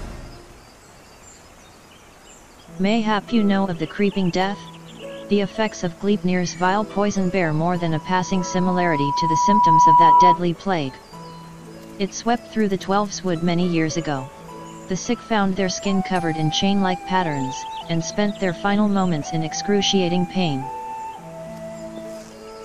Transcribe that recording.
Mayhap you know of the creeping death? The effects of Gleipnir's vile poison bear more than a passing similarity to the symptoms of that deadly plague. It swept through the Twelveswood many years ago. The sick found their skin covered in chain-like patterns, and spent their final moments in excruciating pain.